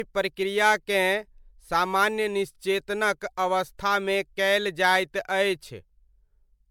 प्रक्रियाकेँ सामान्य निश्चेतनक अवस्थामे कयल जाइत अछि।